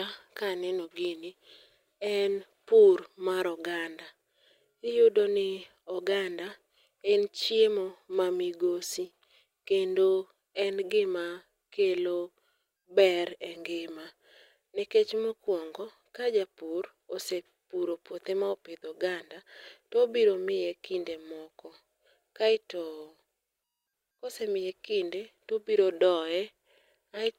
kaneno gini en pur mar oganda, iyudoni oganda en chiemo mamigosi kendo en gima kelo ber e ngima ,nikech mokwongo ka japur osepuro puothe mopidho oganda, tobiro miye kinde moko, kaeto kosemiye kinde tobiro doye kaeto